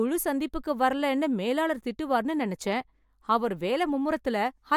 குழு சந்திப்புக்கு வரலேன்னு மேலாளர் திட்டுவார்னு நினச்சேன், அவர் வேலை மும்முரத்துல